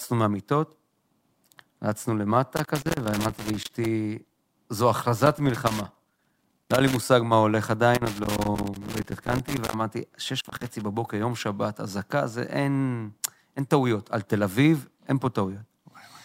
מהמיטות, רצנו למטה כזה, ואמרתי לאשתי, זו הכרזת מלחמה. לא היה לי מושג מה הולך עדיין, עוד לא, לא התעדכנתי, ואמרתי, שש וחצי בבוקר, יום שבת, אזעקה, זה אין, אין טעויות. על תל אביב, אין פה טעויות.